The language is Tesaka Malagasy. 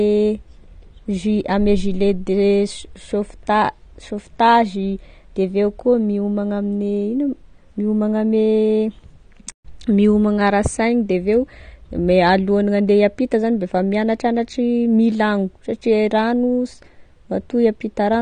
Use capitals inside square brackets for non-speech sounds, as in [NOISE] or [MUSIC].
gile- ame gilet de sauveta- sauvetagy de aveo koa miomagna amine ino moa miomagna ame [NOISE] miomagna ara-sainy de aveo me alohan'ny ande hiampita zany mba efa miagnatranatry milagno satria e ragno s-, matoa iampita ragno